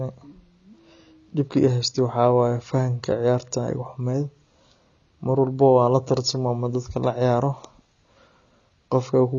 dhibki ihayste waxa way fahamka ciyaarta aya igu xumeyd, Mar walbobo an lataratamo ama an dadka la ciyaaro qofka